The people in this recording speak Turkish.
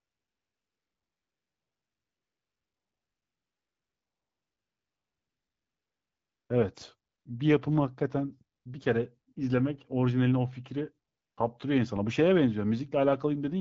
Evet. Bir yapımı hakikaten bir kere izlemek orijinalini o fikri kaptırıyor insana. Bu şeye benziyor. Müzikle alakalıyım dedin